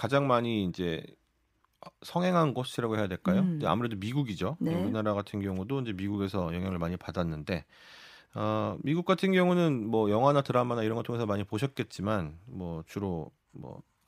가장 많이 이제 성행한 곳이라고 해야 될까요? 음. 아무래도 미국이죠. 네. 우리나라 같은 경우도 이제 미국에서 영향을 많이 받았는데 어, 미국 같은 경우는 뭐 영화나 드라마나 이런 것 통해서 많이 보셨겠지만 뭐 주로 뭐